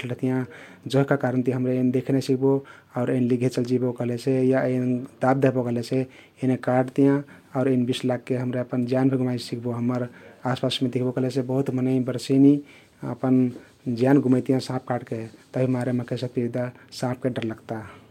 रहतियाँ । जेहका कारनति हमरे एन देखे नाइ सिक्बो आउर एन लिग्घे चल्जिबो कहलेसे, एन दबदहलो कहलेसे एने कट्तियाँ आउर एन बिष लागके हमरे अपन ज्यानफे गुमाइ सक्बो । हम्मर आसपास दिख्बो कहलेसे बहुत मनइ बर्षेनी अपन ज्यान गुमइतियाँ साँप काट्के । तभिमारे महके सबति जेदा साँपके डर लग्ता